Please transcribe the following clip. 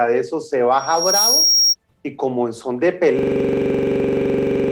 de eso, se baja bravo y como son de pelea,